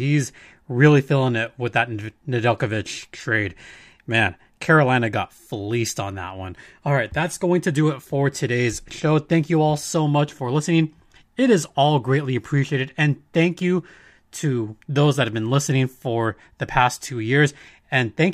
he's really feeling it with that Nedeljkovic trade. Man, Carolina got fleeced on that one. All right, that's going to do it for today's show. Thank you all so much for listening. It is all greatly appreciated. And thank you to those that have been listening for the past two years. And thank